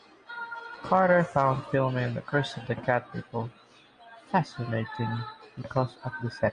Carter found filming "The Curse of the Cat People" "fascinating... because of the set.